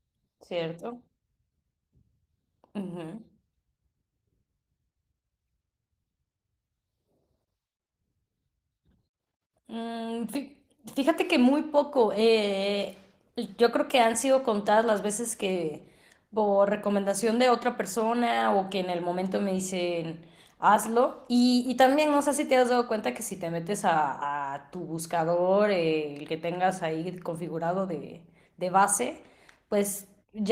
cierto. Uh -huh. Mm, fí- Fíjate que muy poco. eh, yo creo que han sido contadas las veces que por recomendación de otra persona o que en el momento me dicen hazlo. Y, y también no sé si te has dado cuenta que si te metes a, a tu buscador, eh, el que tengas ahí configurado de, de base, pues ya